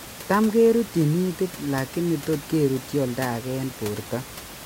Tamkerutyin itit lagini tot kerutyi oldaage eng' borto